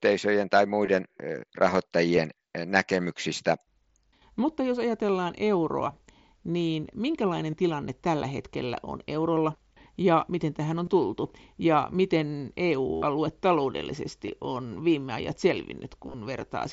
tai muiden rahoittajien näkemyksistä. Mutta jos ajatellaan euroa, niin minkälainen tilanne tällä hetkellä on eurolla ja miten tähän on tultu ja miten EU-alue taloudellisesti on viime ajat selvinnyt, kun vertaa